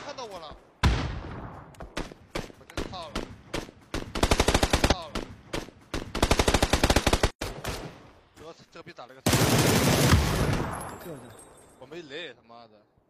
看到我了！我真操了！我操，这逼打了个。我没雷，他妈的。